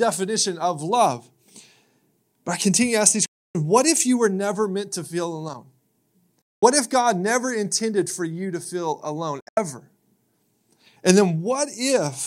definition of love. But I continue to ask these What if you were never meant to feel alone? What if God never intended for you to feel alone ever? And then, what if